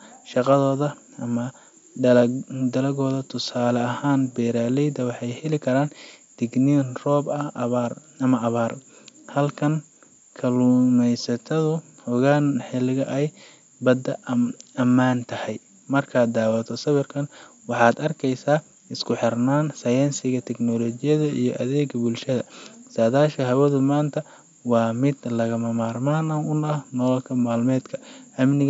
saamaynta ay hawada sare ku leedahay isbeddelka cimilada. Sadayasha hawada manta waa mid lagama marman ah ,nolol malmedka amniga